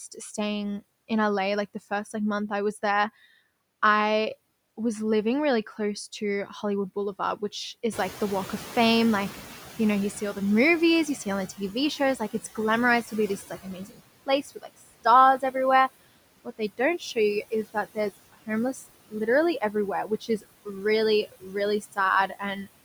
staying in LA, like the first like month I was there, I was living really close to Hollywood Boulevard, which is like the walk of fame. Like, you know, you see all the movies, you see all the TV shows, like it's glamorized to be this like amazing place with like stars everywhere. What they don't show you is that there's homeless literally everywhere, which is really, really sad and